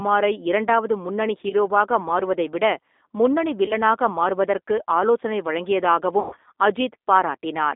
குமாரை இரண்டாவது முன்னணி ஹீரோவாக மாறுவதை விட "முன்னணி வில்லனாக" மாறுவதற்கு ஆலோசனை வழங்கியதாகவும் அஜித் பாராட்டினார்.